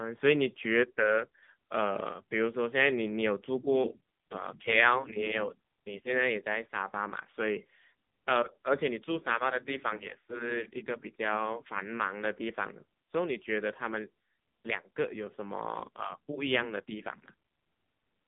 所以你觉得，呃，比如说现在你你有住过呃 KL，你也有，你现在也在沙巴嘛，所以，呃，而且你住沙巴的地方也是一个比较繁忙的地方，所以你觉得他们两个有什么呃不一样的地方吗？